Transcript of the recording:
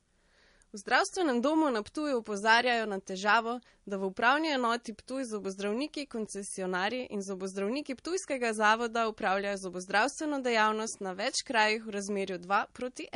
V zdravstvenem domu na Ptuju opozarjajo na težavo, da v upravni enoti Ptuj zobozdravniki koncesionarji in zobozdravniki ptujskega zavoda opravljajo zobozdravstveno dejavnost na več krajih v razmerju dva proti